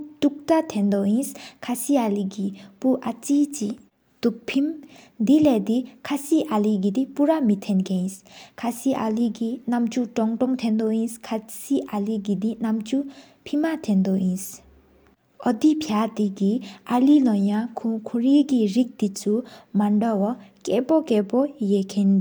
ཐེན་དོ་ཨིན་ཁ་སི་ཨ་ལི་གི་འསྤུ་ཨ་ཆི་ཚེ་ཏུག་འཕན། དེ་ལེ་ཁ་སི་ཨ་ལི་གི་ པུ་ར་མེ་ཐེན་ཀེན་ཨིན། ཁ་སི་ཨ་ལི་གི་ནམ་ཆུ་སྟོང་སྟོང་ཐེན་དོ་ཨིན། ཁ་སི་ཨ་ལི་གི་འདེ་ནམ་ཆོ་ཕེ་མ་ཐེན་དོ་ཨིན། ཨོ་དོ་ཕ་ཐེ་གི་ཨ་ལི་ལོ་ཡ་ཁོ་ཀུ་རི་གི་རིག་དུག། མན་ད་བོ་ཀཔོ་ཀཔོ་ཡསྐེན་བལྐ།